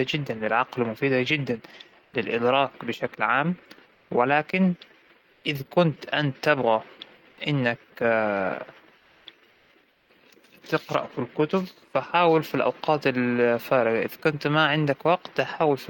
بس إنك